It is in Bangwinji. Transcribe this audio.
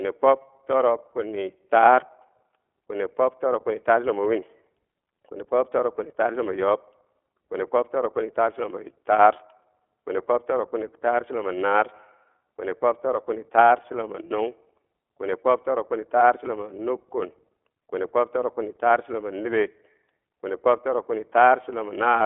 kwini kwob toro kwini taar, kwini kwob toro kwini taar chulombo win, kwini kwob toro kwini taar chulombo yob, kwini kwob toro kwini taar chulombo taar, kwini kwob toro kwini taar chulombo naar, kwini kwob toro kwini taar chulombo nung, kwini kwob toro kwini taar chulombo nukkun, kwini kwob toro kwini taar chulombo niber, kwini kwob toro kwini taar chulombo narub,